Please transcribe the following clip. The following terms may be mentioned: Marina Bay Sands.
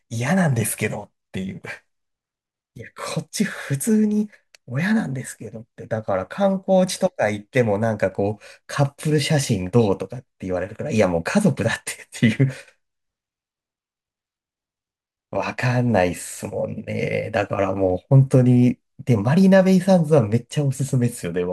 嫌なんですけどっていう。いや、こっち普通に親なんですけどって、だから観光地とか行ってもなんかこう、カップル写真どうとかって言われるから、いやもう家族だってっていう、わかんないっすもんね。だからもう本当に、で、マリーナベイサンズはめっちゃおすすめっすよ、で